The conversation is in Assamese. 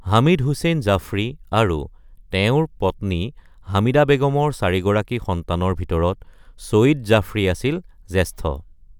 হামিদ হুছেইন জাফৰী আৰু তেওঁৰ পত্নী হামিদা বেগমৰ চাৰিগৰাকী সন্তানৰ ভিতৰত চইদ জাফৰী আছিল জ্যেষ্ঠ।